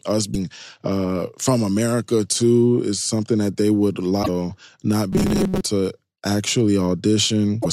us being uh, from america too is something that they would like so not being able to actually audition was